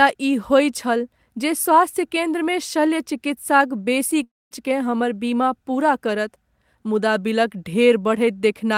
ई होइ छल जे स्वास्थ्य केंद्रमे शल्य चिकित्साक बेसी खर्चकेँ हमर बीमा पूरा करत। मुदा बिलक ढेर बढ़ैत देखनाइ